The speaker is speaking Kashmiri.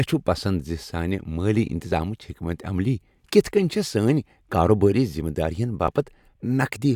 چُھ پسند زِ سانہِ مٲلی انتظامٕچ حکمت عملی كِتھ كٕنۍ چھےٚ سٲنۍ کاروبٲری ذِمہ دارین باپت نقدی